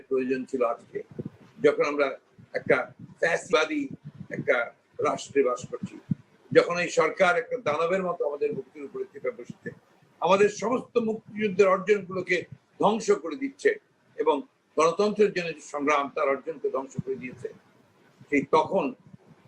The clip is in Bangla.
প্রয়োজন ছিল আজকে যখন আমরা একটা ফ্যাসিবাদী একটা রাষ্ট্রে বাস করছি যখন এই সরকার একটা দানবের মতো আমাদের মুক্তির উপরে চেপে বসেছে আমাদের সমস্ত মুক্তিযুদ্ধের অর্জনগুলোকে ধ্বংস করে দিচ্ছে এবং গণতন্ত্রের জন্য যে সংগ্রাম তার অর্জনকে ধ্বংস করে দিয়েছে সেই তখন